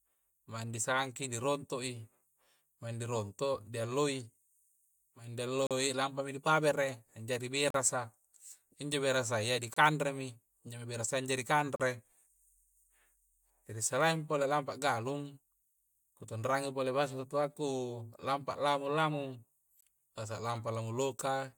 maeng di sangki di ronto'i maeng dironto' dialloi maeng dialloi lampami ri pabere anjari berasa injo berasa ya dikanre mi, injo berasa ya dikanre. jadi salaing pole lampa a' galung kutundarngi pole biasa tu toaku a lampa lamu-lamung biasa lampa a lamu loka'